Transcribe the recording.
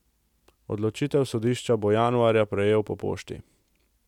Odločitev sodišča bo januarja prejel po pošti.